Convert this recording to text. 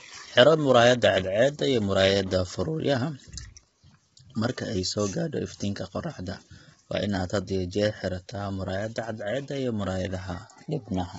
Xidho muraayada cadceeda iyo muraayada faruuryaha Marka ay soo gaadho iftiinka qoraxda, waa in aad had iyo jeer xidhataa muraayada cadceeda iyo muraayadaha dibnaha.